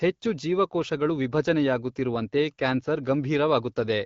ಹೆಚ್ಚು ಜೀವಕೋಶಗಳು ವಿಭಜನೆಯಾಗುತ್ತಿರುವಂತೆ, ಕ್ಯಾನ್ಸರ್ ಗಂಭೀರವಾಗುತ್ತದೆ.